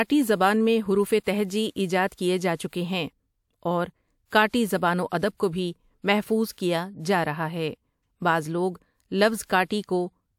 کاٹی زبان میں حروف تہجی ایجاد کیے جاچکے ہیں اور کاٹی زبان و ادب کو بھی محفوظ کیا جا رہا ہے بعض لوگ لفظ کاٹی کو